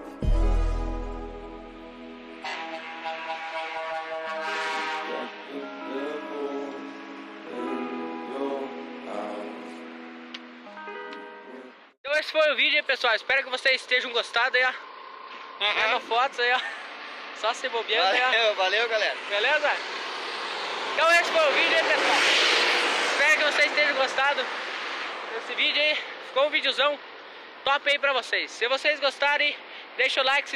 o vídeo aí, pessoal. Espero que vocês estejam gostado aí, ó. Uhum. fotos aí, ó. Só se bobeando valeu, aí, ó. Valeu, galera. Beleza? Então esse foi o vídeo aí, pessoal. Espero que vocês estejam gostado desse vídeo aí. Ficou um videozão top aí pra vocês. Se vocês gostarem, deixa o like, se